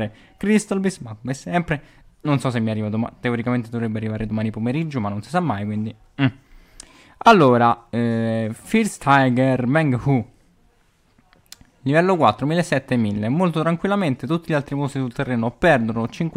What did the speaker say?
Crystal Beast, ma come sempre non so se mi arriva domani, teoricamente dovrebbe arrivare domani pomeriggio, ma non si sa mai, quindi... Mm. Allora, eh, First Tiger Meng Hu, livello 4, 1700 1000, molto tranquillamente tutti gli altri mostri sul terreno perdono 500